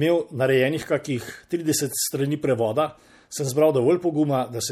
imel narejenih kakih trideset strani prevoda, sem zbral dovolj poguma, da